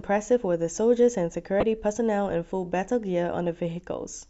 impressive were the soldiers and security personnel in full battle gear on the vehicles